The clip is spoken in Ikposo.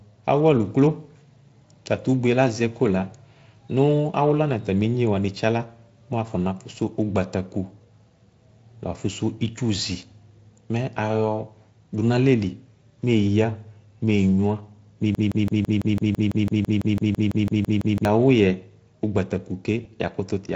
awʋ alʋ ʋklo tatʋ ʋbui λazɛ kola nʋ awʋlam atam inye wam tsa la mʋ wafɔna fusʋ ʋgbatakʋ wafʋsʋ itsuzi mɛ ayo dʋnʋ alɛle meya menyua yawʋ yɛ ʋgbatako ke yakʋtʋ